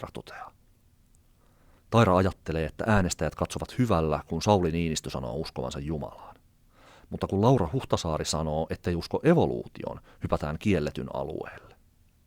toteaa. Taira ajattelee, että äänestäjät katsovat hyvällä, kun Sauli Niinistö sanoo uskovansa Jumalaan. Mutta kun Laura Huhtasaari sanoo, ei usko evoluution, hypätään kielletyn alueelle.